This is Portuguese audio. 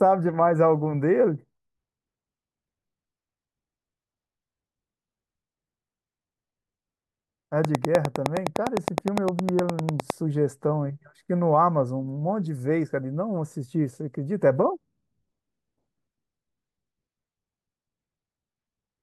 sabe de mais algum dele? É de guerra também? Cara, esse filme eu vi ele em sugestão, aí, acho que no Amazon, um monte de vezes, cara, e não assisti, você acredita? É bom?